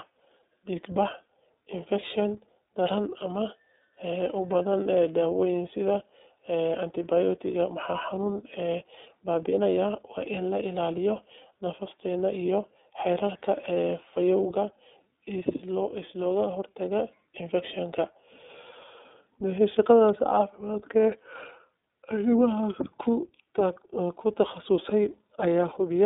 dhiig-bax, infekshan daran ama u baahan daawooyin sida antibiyootikada ama xanuun baabi’iyeyaasha. Waa in la ilaaliyo nadaafadda iyo xeerarka fayadhowrka si looga hortago infekshan. Shaqaalaha caafimaadka ee arimahaas ku takhasusay ayaa hubiya